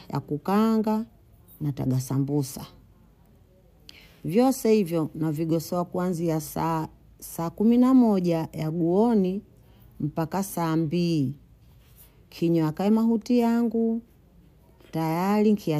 ya kukanga, nataga sambosa. Vyo saivyo na vigo soa kwanzi ya saa- saa kuminamoja ya guoni mpaka sambiii kinyo akai mahuti yangu, tayari